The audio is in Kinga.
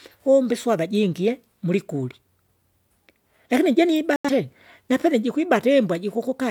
kumbe iswava jingie mulikuli. Lakini jene ibate, napene jikwibata imbwa jikukuka